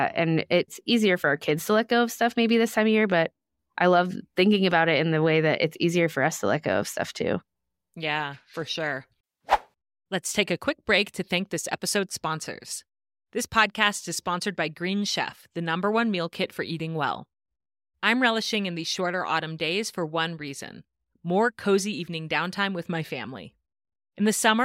And it's easier for our kids to let go of stuff maybe this time of year, but I love thinking about it in the way that it's easier for us to let go of stuff too. Yeah, for sure. Let's take a quick break to thank this episode's sponsors. This podcast is sponsored by Green Chef, the number one meal kit for eating well. I'm relishing in these shorter autumn days for one reason more cozy evening downtime with my family. In the summer,